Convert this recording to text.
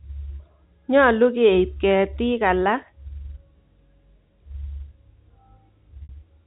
Nyalu keip ketik alak.